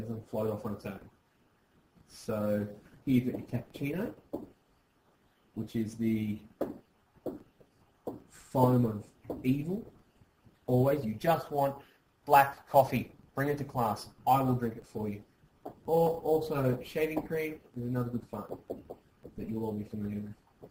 doesn't float off on its own. So here's a cappuccino, which is the foam of evil. Always, you just want black coffee. Bring it to class. I will drink it for you. Or also shaving cream is another good fun that you'll all be familiar with.